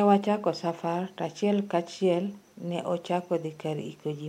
Newachako safar to achiel ka achiel ne ochako dhi kar iko jii